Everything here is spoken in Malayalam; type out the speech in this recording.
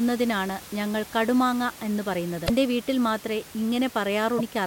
ഇടുന്നതിനാണ് ഞങ്ങൾ കടുമാങ്ങാ എന്ന് പറയുന്നത് എന്റെ വീട്ടിൽ മാത്രേ ഇങ്ങനെ പറയാറുള്ളോ എന്നെനിക്കറീല്ലാട്ടോ